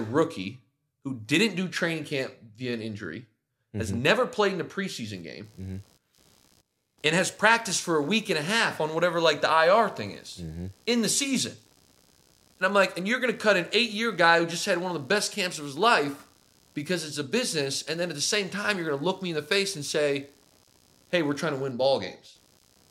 rookie who didn't do training camp via an injury, has mm-hmm. never played in a preseason game, mm-hmm. and has practiced for a week and a half on whatever like the IR thing is mm-hmm. in the season. And I'm like, and you're going to cut an eight year guy who just had one of the best camps of his life because it's a business. And then at the same time, you're going to look me in the face and say, hey, we're trying to win ball games.